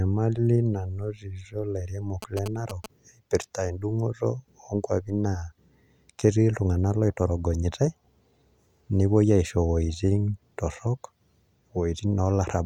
enyamali nanotito ilairemok le Narok, ipirta edung'oto onkwapi naa, ketii iltung'anak loitorogonyitai, nepoi aisho woiting' torrok, woiting' olarrabali,